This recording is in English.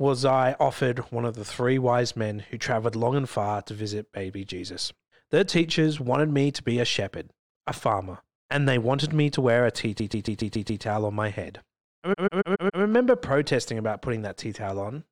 was I offered one of the three wise men who travelled long and far to visit baby Jesus. Their teachers wanted me to be a shepherd, a farmer, and they wanted me to wear a tea towel on my head. I remember protesting about putting that tea towel on.